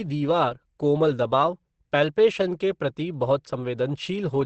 दीवार कोमल दबाव, पैल्पेशन के प्रति बहुत संवेदनशील हो